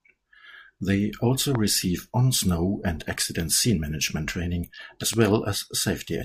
They also receive on-snow and accident-scene management training as well as safety